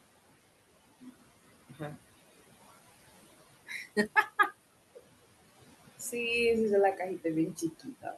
Ajá. Sí, sí, la cajita es bien chiquita.